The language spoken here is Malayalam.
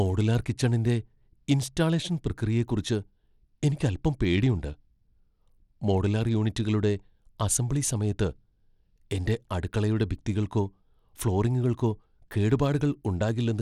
മോഡുലാർ കിച്ചണിന്റെ ഇൻസ്റ്റാളേഷൻ പ്രക്രിയയെക്കുറിച്ച് എനിക്ക് അൽപ്പം പേടിയുണ്ട് . മോഡുലാർ യൂണിറ്റുകളുടെ അസംബ്ലി സമയത്ത് എന്റെ അടുക്കളയുടെ ഭിത്തികൾക്കോ ഫ്ലോറിങ്ങുകൾക്കോ കേടുപാടുകൾ ഉണ്ടാകില്ലെന്ന്